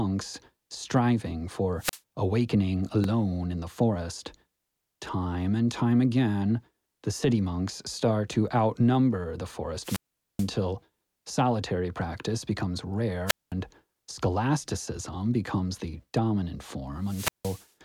monks striving for awakening alone in the forest. Time and time again, the city monks start to outnumber the forest until solitary practice becomes rare and scholasticism becomes the dominant form